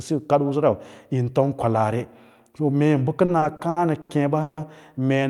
edsiyi kadi usu tan yin tom kwalaari to mee bə ƙəna káa1 na keê ba mee